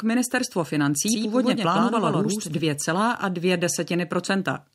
ministerstvo financí původně plánovalo růst 2,2 desetiny procenta.